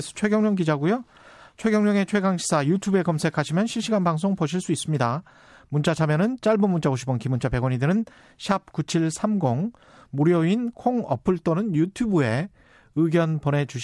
최경령 기자고요. 최경령의 최강시사 유튜브에 검색하시면 실시간 방송 보실 수 있습니다. 문자 참여는 짧은 문자 50원, 긴 문자 100원이 드는 샵 9730, 무료인 콩 어플 또는 유튜브에 의견 보내주시기